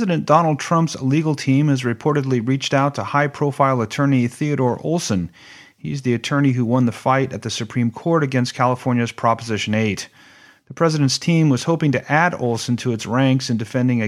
President Donald Trump's legal team has reportedly reached out to high profile attorney Theodore Olson. He's the attorney who won the fight at the Supreme Court against California's Proposition 8. The president's team was hoping to add Olson to its ranks in defending